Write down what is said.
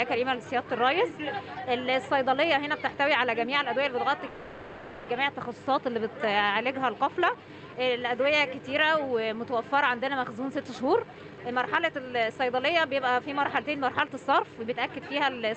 كريمه لسياده الريس الصيدليه هنا بتحتوي على جميع الادويه اللي بتغطي جميع التخصصات اللي بتعالجها القفله الادويه كتيره ومتوفره عندنا مخزون ست شهور مرحله الصيدليه بيبقى في مرحلتين مرحله الصرف بيتاكد فيها